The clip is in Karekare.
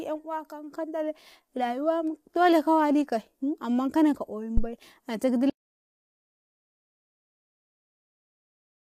dan uwako ye dolai ko ka wali kai amman kana ka oyinm bai ancai gidi